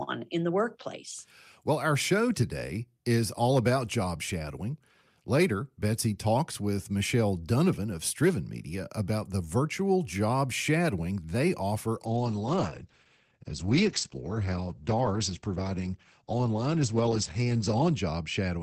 in the workplace. Well, our show today is all about job shadowing. Later, Betsy talks with Michelle Donovan of Strivven Media about the virtual job shadowing they offer online as we explore how DARS is providing online as well as hands on job shadowing